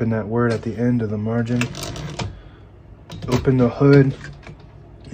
that word at the end of the margin. Open the hood.